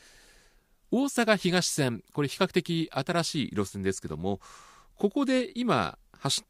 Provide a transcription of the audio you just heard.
大阪東線これ比較的新しい路線ですけどもここで今走っ